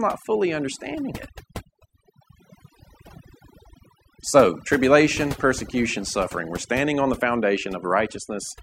not fully understanding it. So, tribulation, persecution, suffering. We're standing on the foundation of righteousness